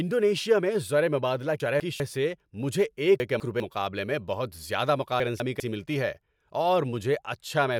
Indonesia میں زر مبادلہ کی شرح سے مجھے ایک روپے کے مقابلے میں بہت زیادہ مقامی کرنسی ملتی ہے اور مجھے اچھا